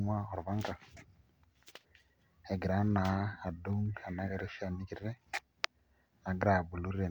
orpanga egirana adung enakiti shani kiti nagira abulu